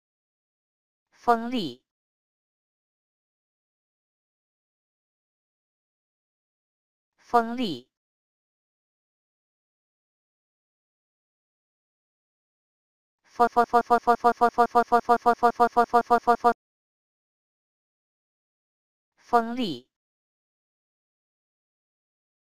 锋利，锋利，锋锋利，